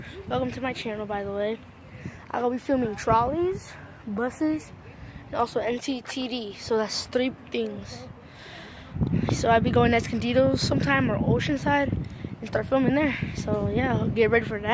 Welcome to my channel, by the way. I will be filming trolleys, buses, and also NCTD, so that's three things. So I'll be going to Escondido sometime or Oceanside and start filming there. So yeah, get ready for that.